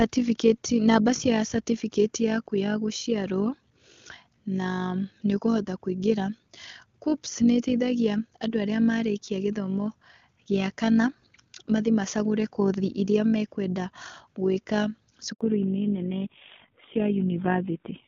namba cia catibikĩti yaku ya gũciarwo na nĩ ũkũhota kũingĩra. KUCCPS nĩ ĩteithagia andũ arĩa marĩkia gĩthomo gĩa kana mathiĩ macagũre kothi iria makwenda gwĩka cukuru-inĩ nene cia yunibasĩtĩ.